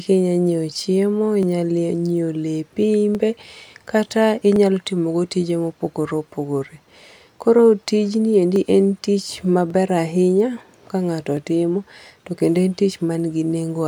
kika inyalo nyiewo chiemo inyalo nyiewo lepi imbe kata inyalo timogo tije ma opogore opogore koro tijni endi en tich maber ahinya kangato timo to kendo en tich manigi nengo